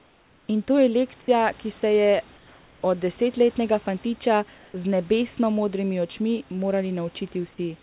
In to je lekcija, ki bi se je od desetletnega fantiča z nebesno modrimi očmi morali naučiti vsi.